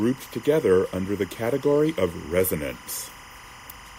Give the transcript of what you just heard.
grouped together under the category of resonants.